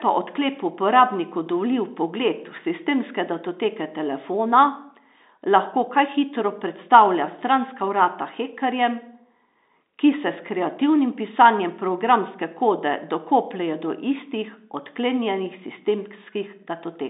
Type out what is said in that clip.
pa odklep uporabniku dovoli vpogled v sistemske datoteke telefona, lahko kaj hitro predstavlja stranska vrata hekerjem, ki se s kreativnim pisanjem programske kode dokopljejo do istih odklenjenih sistemskih datotek.